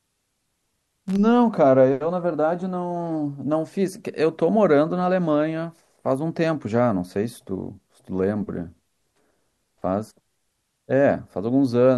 Não, cara, eu na verdade não, não fiz. Eu tô morando na Alemanha faz um tempo já, não sei se tu, se tu lembra. Faz, é, faz alguns anos